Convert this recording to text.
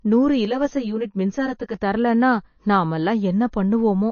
நூறு இலவச யூனிட் மின்சாரத்துக்கு தரலனா நாம எல்லாம் என்ன பண்ணுவோமோ